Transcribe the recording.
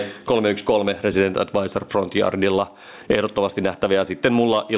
313 Resident Advisor Frontyardilla – ehdottomasti nähtäviä. Sitten mulla